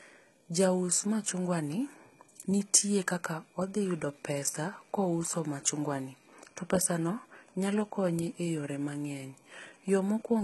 jaus machungwa nitie kaka odhi yudo pesa ka ouso machungwa ni. To pesa no nyalo konye e yo mangeny. Yo mokuongo